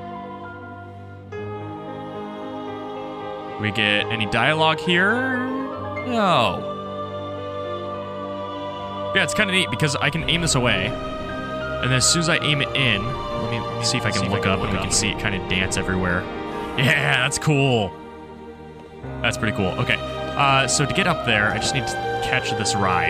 We get any dialogue here? No. Yeah, it's kind of neat because I can aim this away. And then as soon as I aim it in, see if I can look up and we can see it kind of dance everywhere. Yeah, that's cool. That's pretty cool. Okay, uh, so to get up there, I just need to catch this ride.